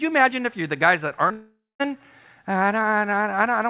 you imagine if you're the guys that aren't fishermen? I don't, I don't, I don't